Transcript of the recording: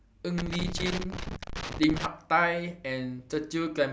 Ng Li Chin Lim Hak Tai and Cecil